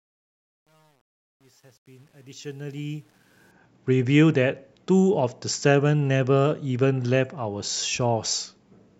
now it's has been additionally revealed that two of the seven never even left our shores